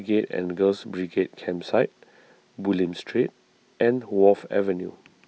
Brigade and Girls' Brigade Campsite Bulim Street and Wharf Avenue